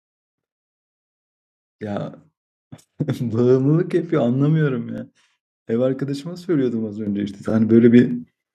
Ya bağımlılık yapıyor anlamıyorum ya. Ev arkadaşıma söylüyordum az önce işte. Hani böyle bir